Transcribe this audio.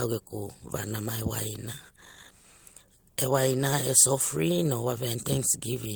au geku vanama e waina, e wanaina es ofrin or wa veaina thanks giving